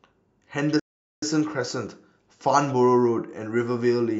Henderson Crescent Farnborough Road and Rivervale